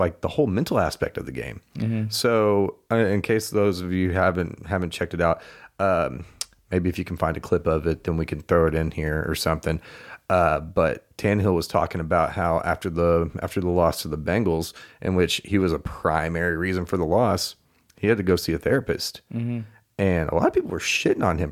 like the whole mental aspect of the game. Mm-hmm. So, uh, in case those of you haven't haven't checked it out. Um, Maybe if you can find a clip of it, then we can throw it in here or something. Uh, but Tannehill was talking about how after the after the loss to the Bengals, in which he was a primary reason for the loss, he had to go see a therapist, mm-hmm. and a lot of people were shitting on him